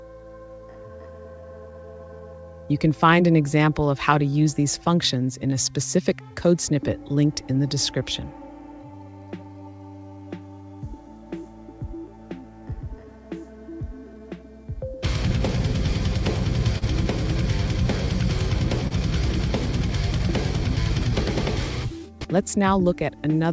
You can find an example of how to use these functions in a specific code snippet linked in the description. Let's now look at another